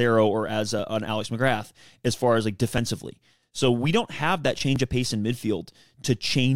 Cerro or as a, an Alex McGrath as far as like defensively. So we don't have that change of pace in midfield to change